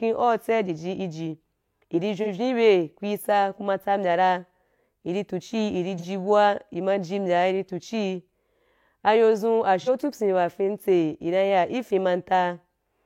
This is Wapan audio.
kem au u tsei i ji i ji i di vyou vyou i byeí ku i tsa i ma tsa mbya ra i tu chi i ji bua i ma ji mbya i ri tu ohii ayo zun asho atsupyi wa fen tse i ra ya i fin manta